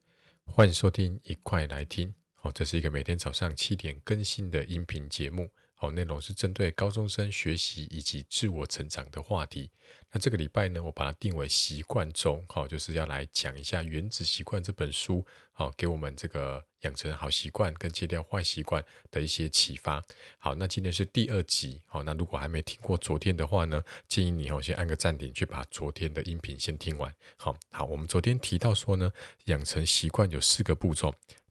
欢迎收听，一块来听。好，这是一个每天早上七点更新的音频节目。好，内容是针对高中生学习以及自我成长的话题。那这个礼拜呢，我把它定为习惯中，好，就是要来讲一下《原子习惯》这本书，好，给我们这个养成好习惯跟戒掉坏习惯的一些启发。好，那今天是第二集。好，那如果还没听过昨天的话呢，建议你哦先按个暂停，去把昨天的音频先听完。好好，我们昨天提到说呢，养成习惯有四个步骤